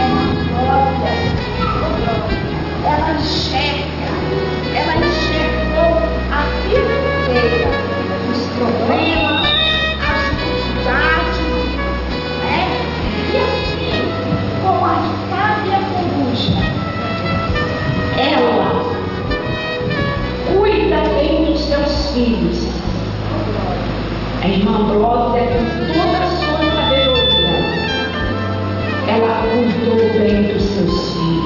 uma rosa. Ela enxerga, ela enxergou a vida inteira, os problemas, as dificuldades, né? E assim, como a sábia coruja, ela cuida bem dos seus filhos. A é irmã Ambrósia, é com toda a sua sabedoria, ela cuidou bem dos seus filhos.